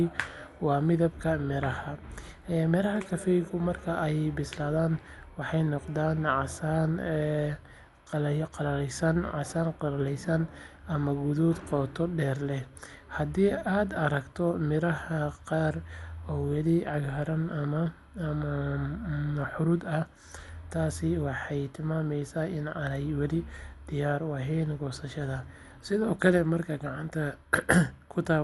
waa midabka miraha. Miraha kafeyga marka ay bislaadaan waxay noqdaan casaan dhalaalaya ama guduud qoto dheer leh. Haddii aad aragto miraha qaar oo weli cagaaran ama huruud ah, taasi waxay tilmaamaysaa in aanay weli diyaar u ahayn goosashada. Sidoo kale, markaad gacanta ku